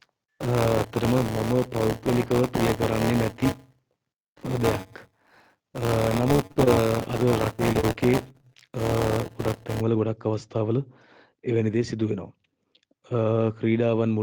ඇත්තටම මම පෞද්ගලිකව ප්‍රිය කරන්නේ නැති දෙයක්. නමුත් අද රටේ ලෝකේ ගොඩක් තැන්වල ගොඩක් අවස්ථාවල එවැනි දේ සිදු වෙනවා ක්‍රීඩාවන්